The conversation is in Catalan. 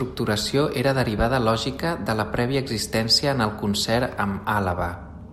estructuració era derivada lògica de la prèvia existent en el Concert amb Àlaba.